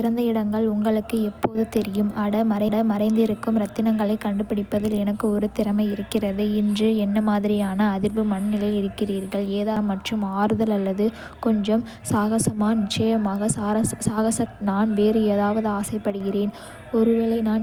சிறந்த இடங்கள் உங்களுக்கு எப்போதும் தெரியும். அட, மறைந்திருக்கும் ரத்தினங்களைக் கண்டுபிடிப்பதில் எனக்கு ஒரு திறமை இருக்கிறது.இன்று என்ன மாதிரியான அதிர்வு மனநிலையில் இருக்கிறீர்கள். ஏதாவது மற்றும் ஆறுதல் அல்லது கொஞ்சம் சாகசமா. நிச்சயமாக சாகசக்காரர்! நான் வேறு ஏதாவது ஆசைப்படுகிறேன், ஒருவேளை நான்